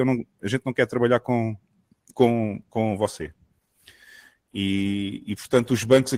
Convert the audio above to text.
não, a gente não quer trabalhar com, com, com você. E, e, portanto, os bancos